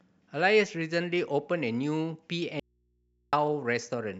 Alois recently opened a new P N tao restaurant